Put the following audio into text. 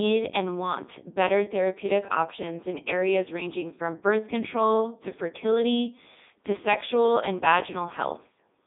need and want better therapeutic options in areas ranging from birth control to fertility to sexual and vaginal health.